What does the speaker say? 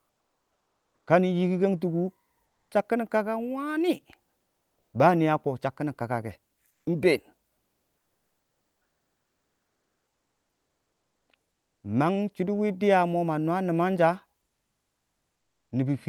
kanɪ yiki kangtʊ shakkin kaka ingwani nɪ a kɪɪn shakkin kakakɛ iɪng bɛɛn mang shɪdo wɪɪn dɪya mʊ ma nwa nimangsha nibɔ